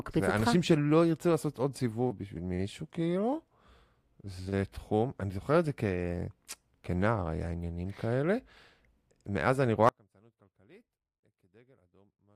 מקפיץ אותך? אנשים שלא ירצו לעשות עוד סיבוב בשביל מישהו, כאילו, זה תחום, אני זוכר את זה כ... כנער, היה עניינים כאלה. מאז אני רואה קמצנות כלכלית אה, כדגל אדום